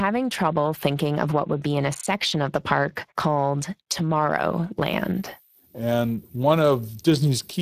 having trouble thinking of what would be in a section of the park called Tomorrowland. And one of Disney's key